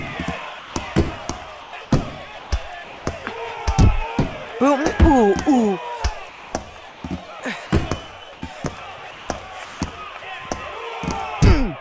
clean fight. Boom! Ooh, ooh.